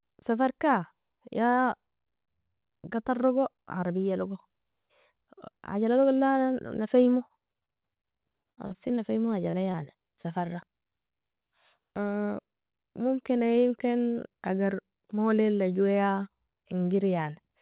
Safarka ya gatarogo arabialogo, ajalalog la la nefimo, asi nefimo ajala yani safara, momkina ien ken agar molila joya inger yani